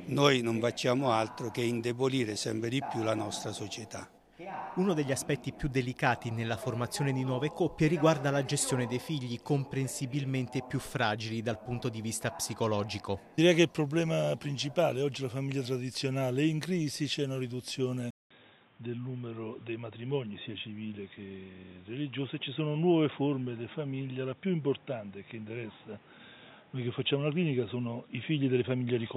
noi non facciamo altro che indebolire sempre di più la nostra società. Uno degli aspetti più delicati nella formazione di nuove coppie riguarda la gestione dei figli comprensibilmente più fragili dal punto di vista psicologico. Direi che il problema principale, oggi la famiglia tradizionale è in crisi, c'è una riduzione del numero dei matrimoni sia civile che religioso e ci sono nuove forme di famiglia, la più importante che interessa noi che facciamo la clinica sono i figli delle famiglie